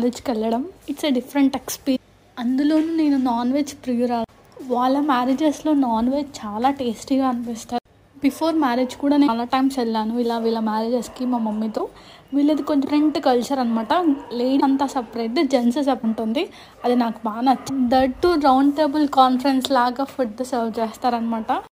మ్యారేజ్కి వెళ్ళడం it's a different experience అందులోనూ నేను నాన్ వెజ్ ప్రియురాలు వాళ్ళ మ్యారేజెస్లో నాన్ వెజ్ చాలా టేస్టీగా అనిపిస్తుంది బిఫోర్ మ్యారేజ్ కూడా నేను చాలా టైమ్స్ వెళ్ళాను ఇలా వీళ్ళ మ్యారేజెస్కి మా మమ్మీతో వీళ్ళది కొంచెం డిఫరెంట్ కల్చర్ అనమాట లేడీస్ అంతా సపరేట్ జెంట్స్ సపరేట్ ఉంటుంది అది నాకు బాగా నచ్చింది that to round table conference లాగా ఫుడ్ సర్వ్ చేస్తారనమాట